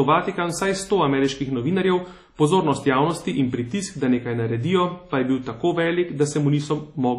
v Vatikan vsaj sto ameriških novinarjev, pozornost javnosti in pritisk, da nekaj naredijo, pa je bil tako velik, da se mu niso